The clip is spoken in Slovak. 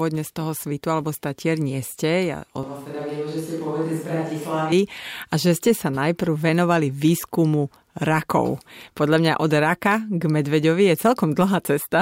pôvodne z toho svitu alebo z Tatier nie ste. Ja od vás teda vieme, že ste pôvodne z Bratislavy a že ste sa najprv venovali výskumu rakov. Podľa mňa od raka k medveďovi je celkom dlhá cesta.